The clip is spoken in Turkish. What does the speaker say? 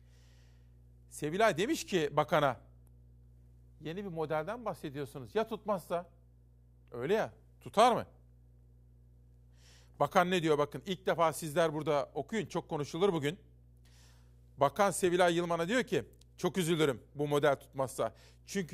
Sevilay demiş ki bakana yeni bir modelden bahsediyorsunuz. Ya tutmazsa? Öyle ya. Tutar mı? Bakan ne diyor bakın ilk defa sizler burada okuyun çok konuşulur bugün. Bakan Sevilay Yılman'a diyor ki çok üzülürüm bu model tutmazsa. Çünkü